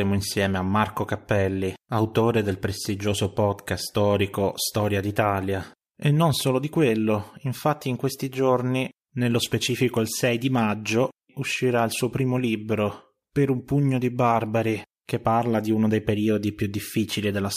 insieme a Marco Cappelli, autore del prestigioso podcast storico Storia d'Italia. E non solo di quello, infatti in questi giorni, nello specifico il 6 di maggio, uscirà il suo primo libro, Per un pugno di barbari, che parla di uno dei periodi più difficili della